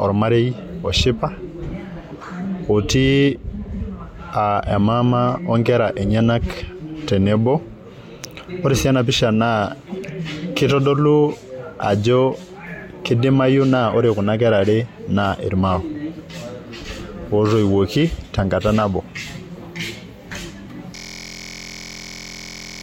ormarei oshipa otii aa emam onkera enyenak tenebo . Ore sii enapisha naa kitodolu ajo kidimayu naa ore kuna kera are naa irmao otoiwuoki tenkata nabo .